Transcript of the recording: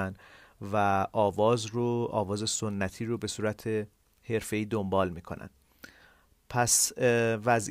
و آواز رو آواز سنتی رو به صورت حرفه‌ای دنبال میکنن پس وضعیت